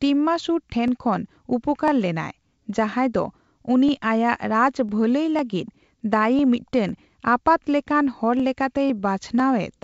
ᱴᱤᱢᱢᱟᱨᱥᱩᱨ ᱴᱷᱮᱱ ᱠᱷᱚᱱ ᱩᱯᱠᱟᱹᱨ ᱞᱮᱱᱟᱭ, ᱡᱟᱦᱟᱭ ᱫᱚ ᱩᱱᱤ ᱟᱭᱟᱜ ᱨᱟᱡ ᱵᱷᱟᱹᱞᱟᱹᱭ ᱞᱟᱹᱜᱤᱫ ᱫᱟᱹᱭᱤ ᱢᱤᱫᱴᱟᱝ ᱟᱯᱟᱛ ᱞᱮᱠᱟᱱ ᱦᱚᱲ ᱞᱮᱠᱟᱛᱮᱭ ᱵᱟᱪᱷᱱᱟᱣᱼᱮ